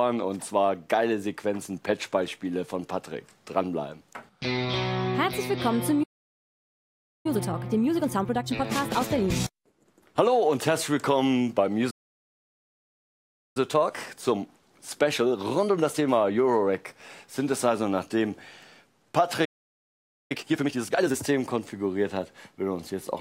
Ohren und zwar geile Sequenzen, Patchbeispiele von Patrick. Dranbleiben. Herzlich willkommen zu Music Talk, dem Music und Sound Production Podcast aus Berlin. Hallo und herzlich willkommen bei Music Talk zum Special rund um das Thema Eurorack Synthesizer, nachdem Patrick hier für mich dieses geile System konfiguriert hat, will er uns jetzt auch